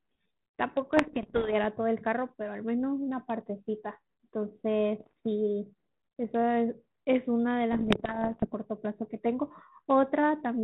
tampoco es que tuviera todo el carro, pero al menos una partecita. Entonces, sí, esa es, es una de las metas a corto plazo que tengo. Otra también